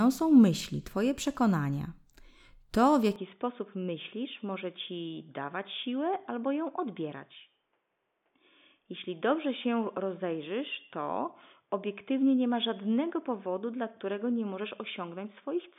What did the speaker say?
są myśli, Twoje przekonania. To, w jaki sposób myślisz, może Ci dawać siłę albo ją odbierać. Jeśli dobrze się rozejrzysz, to obiektywnie nie ma żadnego powodu, dla którego nie możesz osiągnąć swoich